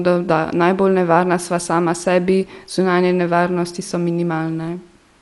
doda: "Najbolj nevarna sva sama sebi, zunanje nevarnosti so minimalne.